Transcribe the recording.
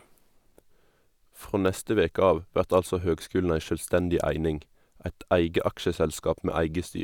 Frå neste veke av vert altså høgskulen ei sjølvstendig eit eige aksjeselskap med eige